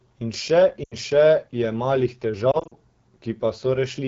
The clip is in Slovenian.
In še še je malih težav, ki pa so rešljive.